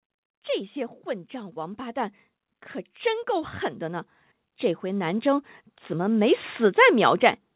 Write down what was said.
这些混账王八蛋，可真够狠的呢！”这回南征怎么没死在苗寨？